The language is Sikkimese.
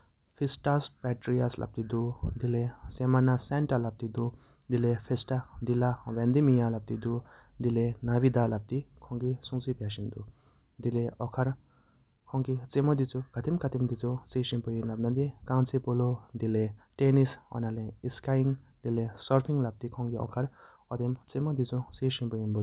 ས་ཡོ་གོ་ལཱ་འཛུལ་ཞེངས་ཟིན་བུ་འཚོལ་གྱུས་ཏེ་དུ་དབུས་ཆི་དང་གསར་དྲུངས་འདུས་སྐྲུགས་རྒས་ནོས་ཀོར་གང་།